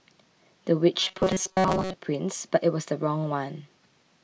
the witch put a spell on the prince but it was the wrong one